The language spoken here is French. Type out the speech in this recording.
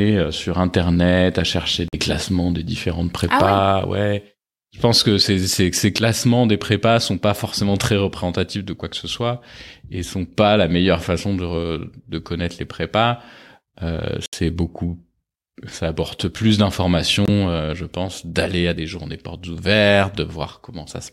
euh, sur Internet à chercher des classements des différentes prépas. Ah ouais. Je pense que ces, ces, classements des prépas sont pas forcément très représentatifs de quoi que ce soit et sont pas la meilleure façon de, connaître les prépas. Euh, c'est beaucoup ça apporte plus d'informations, euh, je pense, d'aller à des journées portes ouvertes, de voir comment ça se